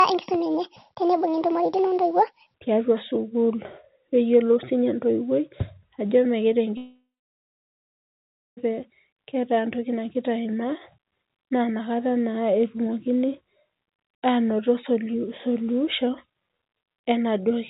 enkisuma enye, teneibungi ntumoritin o ntoiwuo tiatua sukuul. neyioluo sii ninye entoiwoi ajo megira enkerai keeta entoki nagira aimaa na inakata naa etumokini aanoto sulu suluisho enaduo